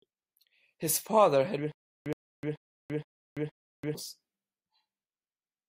His father had been House.